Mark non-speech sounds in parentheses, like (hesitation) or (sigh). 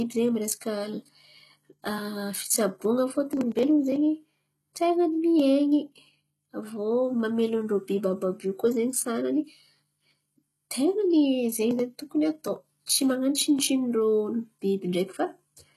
izen̈y amy ny resaka (hesitation) fitsaboana. Fôtiny izen̈y olombelona izen̈y ten̈a ny miain̈y. Avô mamelon̈o rô biby àby io koa sanany, ten̈a ny, zen̈y zen̈y, tokony atô, tsy manô tsinotsino ndrô biby ndreky fa